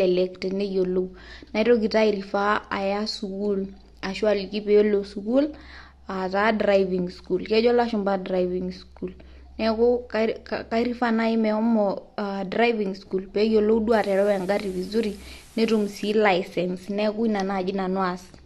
naalelek teneyiolou, naitoki taa airifaa aya sukuul ashu aliki peelo sukuul aataa driving school kejo lashumba driving school, neaku kairifaa nai meshomo driving school peeyiolou naii atarawa ingarri fisuri netum sii license neaku ina naaji nanu aas.